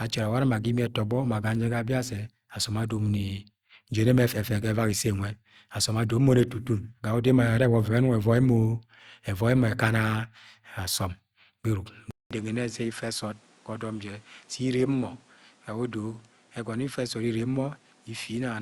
. acharẹ warẹ ma ga imi ẹtọybo, ma ga biase, asọm adomo ni ien emo efefe gangẹ ga euak ise nwẹ asom adomo moni etutun ga ge odo emoayenẹ are wa ọvẹn yẹ enong evọi emoi evọi mo ekana asọm Gberuk nni nde ngi nni nne sẹ ifẹ sọọd ga odọm jẹ, sẹ irem mo ga ye odo ẹgọnọ yẹ ife sood irem mo ifinang